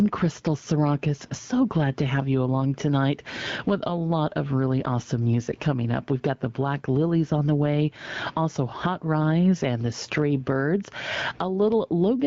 Crystal Sarakas. So glad to have you along tonight with a lot of really awesome music coming up. We've got the Black Lilies on the way, also Hot Rize and the Stray Birds, a little Logan